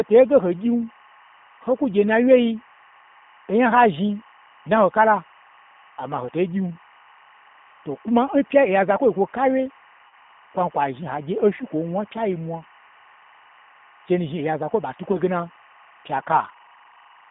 to yege ho gyin, ho kwu gyen na wyei, onya n ha zhni dna n ha kala amma ho toi gyin, to n pya oya zakwoi n kwo kawye, kwain kwa zhni ha gye ofyi kwo wna npyayi n mwa che nu zhni oya zokwoi ɓa twu kwo gena pyaka,